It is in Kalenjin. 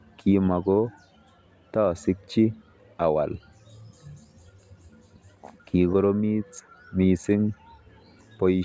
kimakotosikchi awal kikoromit mising